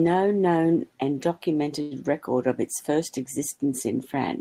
no known and documented record of its first existence in France.